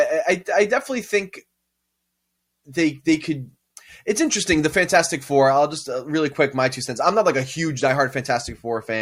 I, I, I definitely think they they could. It's interesting. The Fantastic Four. I'll just uh, really quick my two cents. I'm not like a huge diehard Fantastic Four fan.